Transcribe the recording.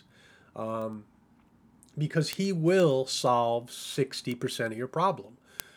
Um, because he will solve 60% of your problem.